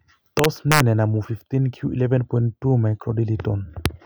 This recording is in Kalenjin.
Tos nee ne namu 15q11.2 microdeleton